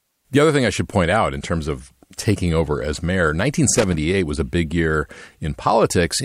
The other thing I should point out in terms of taking over as mayor. 1978 was a big year in politics